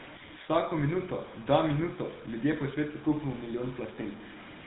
Vsako minuto, da, minuto, ljudje po svetu kupimo milijon plastenk.